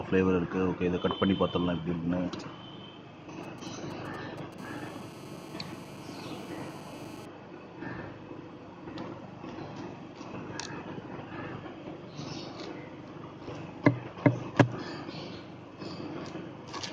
flavour இருக்குது okay இதை cut பண்ணி பார்த்துடலாம் எப்படி இருக்குன்னு